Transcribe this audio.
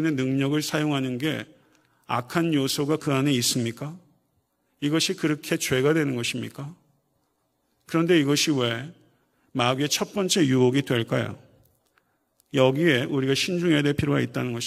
있는 능력을 사용하는 게 악한 요소가 그 안에 있습니까? 이것이 그렇게 죄가 되는 것입니까? 그런데 이것이 왜 마귀의 첫 번째 유혹이 될까요? 여기에 우리가 신중해야 될 필요가 있다는